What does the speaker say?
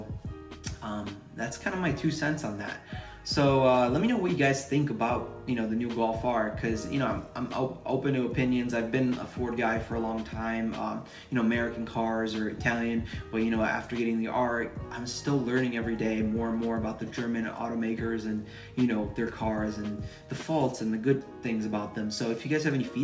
um, that's kind of my two cents on that. So uh, let me know what you guys think about you know the new Golf R because you know I'm, I'm op- open to opinions. I've been a Ford guy for a long time, um, you know American cars or Italian, but you know after getting the R, I'm still learning every day more and more about the German automakers and you know their cars and the faults and the good things about them. So if you guys have any